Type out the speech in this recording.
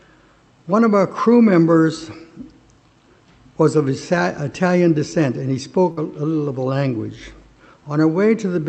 One of our crew members was of Italian descent, and he spoke a, little of the language. On our way to the